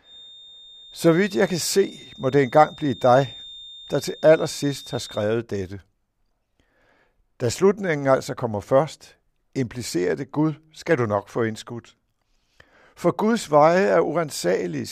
Så vidt jeg kan se, må det engang blive dig, der til allersidst har skrevet dette. Da slutningen altså kommer først, implicerer det Gud, skal du nok få indskudt. For Guds veje er urensagelige,